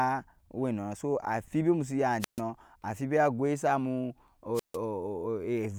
wɛnɔɔ sɔɔ amfibi musu yajɛ nɔɔ amfibi agwai samu